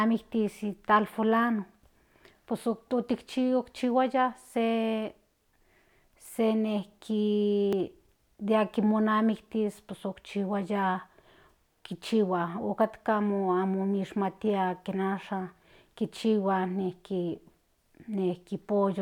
monamikis tiktal folano pues okchihuaya se nijki de akin monamiktia okchihuaya kihihua otkatka amo momishmatia kin ashan kichihua nijki pollos